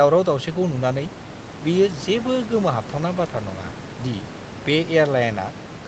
दावराव-दावसिखौ नुनानै, बेयो जेबो गोमोहाबथावना बाथ्रा नङा दि बे एयारलाइनआ